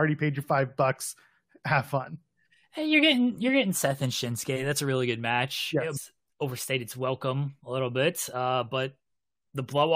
already paid your five bucks. Have fun. Hey, you're getting you're getting Seth and Shinsuke. That's a really good match. Yes. You know, has overstayed its welcome a little bit, uh, but the blow